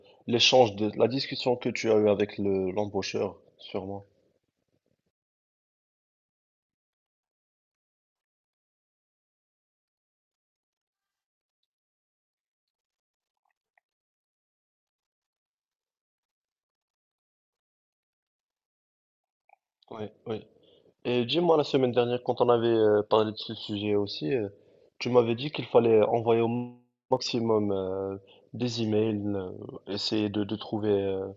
l'échange de, la discussion que tu as eu avec le, l'embaucheur, sûrement. Oui, oui. Et dis-moi, la semaine dernière, quand on avait euh, parlé de ce sujet aussi, euh, tu m'avais dit qu'il fallait envoyer au maximum euh, des emails, euh, essayer de, de trouver euh,